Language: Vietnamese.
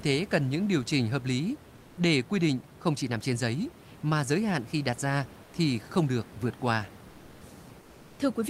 thế cần những điều chỉnh hợp lý để quy định không chỉ nằm trên giấy mà giới hạn khi đặt ra thì không được vượt qua. Thưa quý